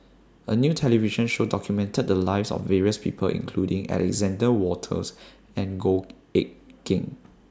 A New television Show documented The Lives of various People including Alexander Wolters and Goh Eck Kheng